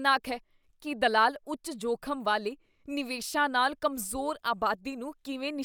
ਹੈ ਕੀ ਦਲਾਲ ਉੱਚ ਜੋਖ਼ਮ ਵਾਲੇ ਨਿਵੇਸ਼ਾਂ ਨਾਲ ਕਮਜ਼ੋਰ ਆਬਾਦੀ ਨੂੰ ਕਿਵੇਂ